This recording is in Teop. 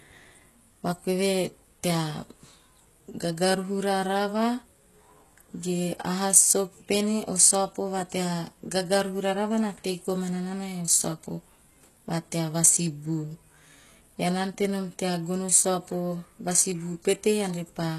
paku eve tea gagaruhu ravarava, ge aha sosopene. Saopo va tea garuhu rarava na tei komana nana ae o saopo va tea vasi bu. Ean na ante nom tea gono saopo vasibu pet e ean repa